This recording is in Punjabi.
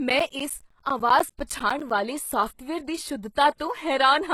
ਮੈਂ ਇਸ ਅਵਾਜ਼ ਪਛਾਣ ਵਾਲੇ ਸਾਫਟਵੇਅਰ ਦੀ ਸ਼ੁੱਧਤਾ ਤੋਂ ਹੈਰਾਨ